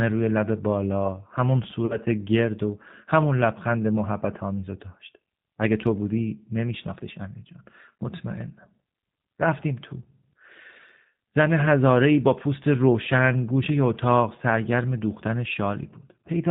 روی لب بالا همون صورت گرد و همون لبخند محبت آمیز رو داشت اگه تو بودی نمیشناختش امیر جان مطمئنم رفتیم تو زن هزارهی با پوست روشن گوشه اتاق سرگرم دوختن شالی بود. پیدا